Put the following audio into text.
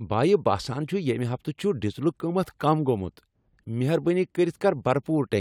بایہِ ، باسان چُھ ییٚمہِ ہفتہٕ چُھ ڈیزلُک قۭمتھ كم گومُت۔ مہربٲنی کٔرِتھ کر بھر پوٗرٕ